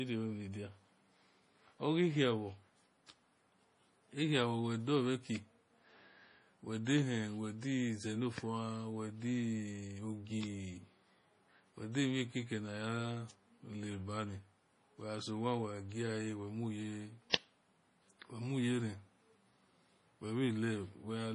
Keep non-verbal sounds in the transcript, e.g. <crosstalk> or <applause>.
irio oni dia oghi khia-bhor wel dor bhe ki wel de tien we di-zelefua-wel di-ogi wel di-emhen-keke naya lebani wel gha-so wa wi giahe wel muyeran <noise> wel bhe le-wie